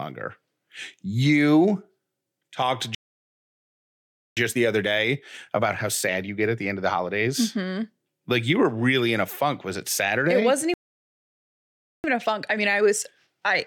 longer. You talked just the other day about how sad you get at the end of the holidays. Mm-hmm. Like you were really in a funk. Was it Saturday? It wasn't even a funk. I mean, I was I